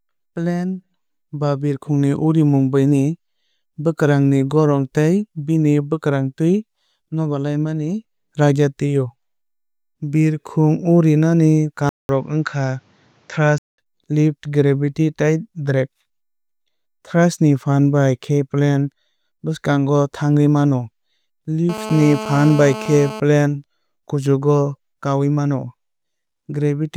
Plane ba birkhung ni urimung bini bwkrang ni goron tei bini bwkarngtwi nokbar laimani raidatwi. Birkhung urinani kaam rok wngkha thrust lift gravity tei drag. Thrust ni phaan bai khe plane bwsukango thangnwui mano. Lift ni phaan bai khe plane kuchugo kawui mano. Gravity